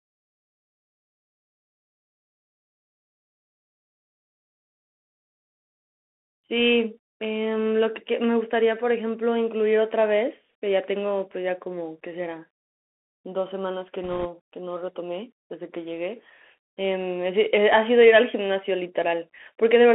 sí, em, lo que que- me gustaría, por ejemplo, incluir otra vez, que ya tengo, pues ya como, ¿qué será? Dos semanas que no, que no retomé desde que llegué Em, es- eh, ha sido ir al gimnasio literal, porque de